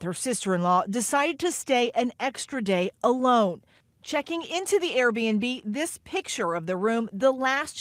her sister in law decided to stay an extra day alone. Checking into the Airbnb, this picture of the room, the last